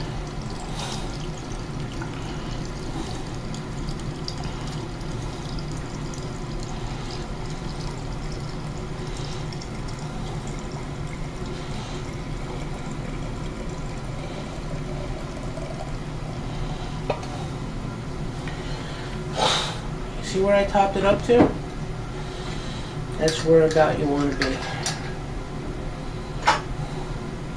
where I topped it up to? That's where about you want to be.